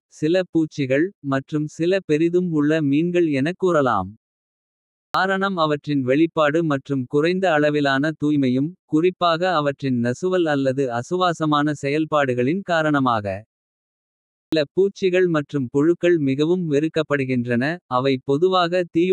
சில பூச்சிகள் மற்றும் சில பெரிதும் உள்ள. மீன்கள் எனக் கூறலாம் காரணம் அவற்றின் வெளிப்பாடு. மற்றும் குறைந்த அளவிலான தூய்மையும் குறிப்பாக. அவற்றின் நசுவல் அல்லது அசுவாசமான செயல்பாடுகளின். காரணமாக சில பூச்சிகள் மற்றும் புழுக்கள் மிகவும். வெறுக்கப்படுகின்றன அவை பொதுவாக